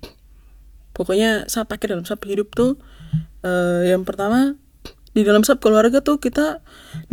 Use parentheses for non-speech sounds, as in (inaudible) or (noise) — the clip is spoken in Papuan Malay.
(noise) pokoknya sa pake dalam sa pu hidup tuh (noise) (hesitation) yang pertama (noise) di dalam sa pu keluarga itu kita (noise)